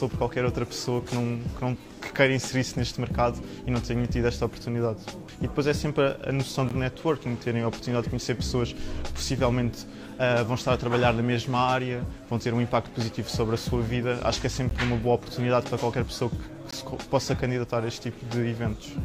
sobre qualquer outra pessoa que não, que não que queira inserir-se neste mercado e não tenha tido esta oportunidade. E depois é sempre a, noção de networking, terem a oportunidade de conhecer pessoas que possivelmente uh, vão estar a trabalhar na mesma área, vão ter um impacto positivo sobre a sua vida. Acho que é sempre uma boa oportunidade para qualquer pessoa que, que se, possa candidatar a este tipo de eventos.